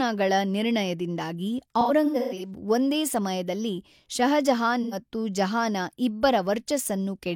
ನಿರ್ಣಯದಿಂದಾಗಿ ಔರಂಗಜೇಬ್ ಒಂದೇ ಸಮಯದಲ್ಲಿ ಶಹಜಹಾನ್ ಮತ್ತು ಜಹಾನಾ ಇಬ್ಬರ ವರ್ಚಸ್ಸನ್ನು